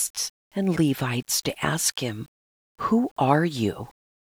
and Levites to ask him, Who are you?